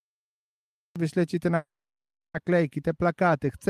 koszulki, wyślecie te naklejki, te plakaty. Chcemy